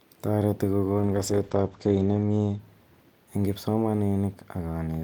Toreti kokon kaset ab gei nemnye eng kipsomaninik ak kanetik.